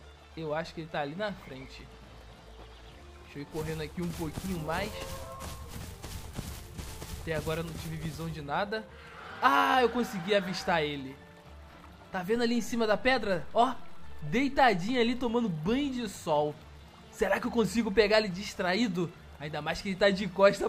Eu acho que ele tá ali na frente. Deixa eu ir correndo aqui um pouquinho mais. Até agora eu não tive visão de nada. Ah, eu consegui avistar ele. Tá vendo ali em cima da pedra? Ó, deitadinho ali tomando banho de sol. Será que eu consigo pegar ele distraído? Ainda mais que ele tá de costa